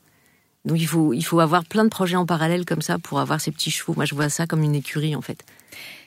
Donc il faut, avoir plein de projets en parallèle comme ça pour avoir ces petits chevaux. Moi, je vois ça comme une écurie, en fait.